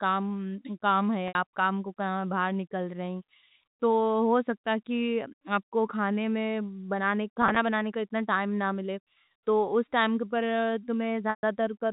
کام ہے آپ کام کو باہر نکل رہے ہیں تو ہو سکتا کہ آپ کو کھانے میں کھانا بنانے کا اتنا ٹائم نہ ملے تو اس ٹائم پر تمہیں زیادہ تر